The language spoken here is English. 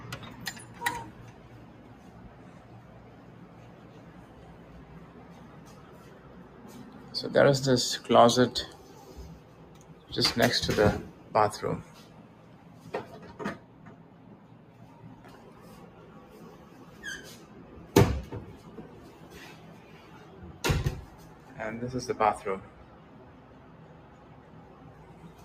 So there is this closet just next to the bathroom. and this is the bathroom.